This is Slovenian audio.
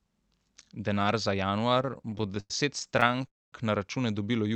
Denar za januar bo deset strank na račune dobilo